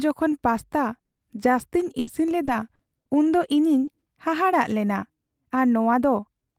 ᱡᱚᱠᱷᱚᱱ ᱯᱟᱥᱛᱟ ᱡᱟᱹᱥᱛᱤᱧ ᱤᱥᱤᱱ ᱞᱮᱫᱟ ᱩᱱᱫᱚ ᱤᱧᱤᱧ ᱦᱟᱦᱟᱲᱟᱜ ᱞᱮᱱᱟ ᱟᱨ ᱱᱚᱶᱟ ᱫᱚ